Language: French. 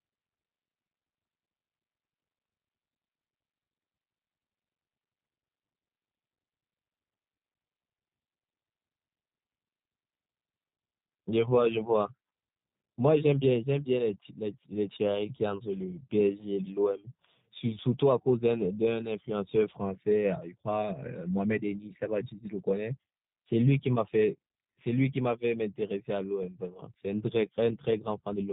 je vois, je vois. Moi, j'aime bien, j'aime bien les, ti- les, les tirailles qu'il y a entre le PSG et l'OM. Surtout à cause d'un d'un influenceur français, euh, je crois, euh, Mohamed Eni, je sais pas si tu le connais. C'est lui qui m'a fait, c'est lui qui m'a fait m'intéresser à l'OM, vraiment. C'est un très, très, un très grand fan de